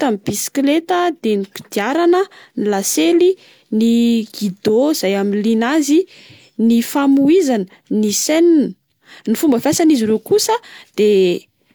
amin'ny bisikleta dia ny kodiarana, ny lasely ,ny gidô izay amiliana azy, ny famoizana, ny chaîne. Ny fomba fiasan'izy ireo kosa de